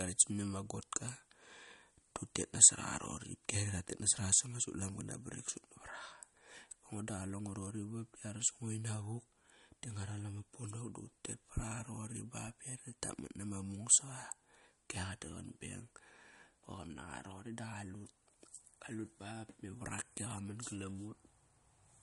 garektsamani ama got ka dut tet nasor aqa roqori. Kiare ratet nasoraqa sama sut lamgana ba rik sut navar aqa. Ngo da qalengo roqori ba nakt ar sa ngo ina vuk da ngua ral ama ponok dut tet paraqa roqori ba ba yare rit tap mat nama mung saqa Ki qa da qan beng, qam naqa roqori da qalut kalut ba ba me varak ka man galam ut.